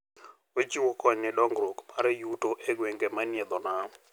Ochiwo kony ne dongruok mar yuto e gwenge manie dho nam.